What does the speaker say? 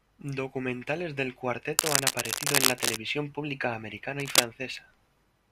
Documentales del Cuarteto han aparecido en la televisión pública americana y francesa.